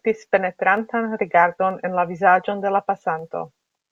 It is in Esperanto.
penetrantan rigardon en la vizaĝon de la pasanto.